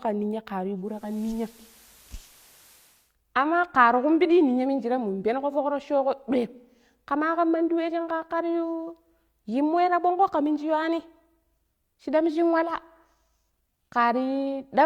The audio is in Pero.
kan ninya kar yu ɓuran kan ninyam amma kar kumapidim ninya minjirem munu penigo fukrocoo go ɗuaim kamagam mandi wai shin kakka yu yumo ra ɓongo ka minji yuani shidam shin walla karri